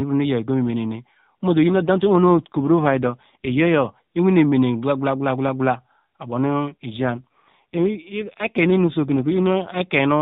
inum nu iyo igomimenene, momo to bo oyi odamu tum nu oderi mu kobri ovai du, iyor yo iwine me ne ne, gla, gla, gla, gla, oyo ubo nu igan ekein ne ni usokun, okro yi nu ekein nu.